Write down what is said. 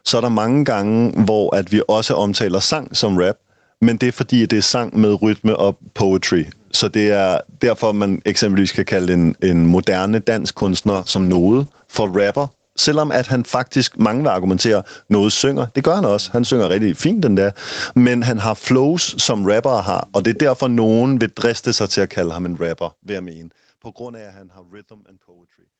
så er der mange gange, hvor at vi også omtaler sang som rap. Men det er fordi, det er sang med rytme og poetry. Så det er derfor, man eksempelvis kan kalde en, en moderne dansk kunstner som noget for rapper, selvom at han faktisk, mange vil argumentere, noget synger. Det gør han også. Han synger rigtig fint den der. Men han har flows, som rapper har, og det er derfor, nogen vil driste sig til at kalde ham en rapper, ved jeg mene. På grund af, at han har rhythm and poetry.